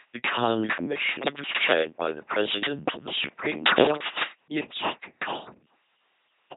The Kahan Commission was chaired by the President of the Supreme Court, Yitzhak Kahan.